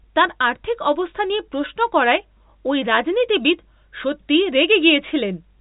তাঁর আর্থিক অবস্থা নিয়ে প্রশ্ন করায় ওই রাজনীতিবিদ সত্যিই রেগে গেছিলেন।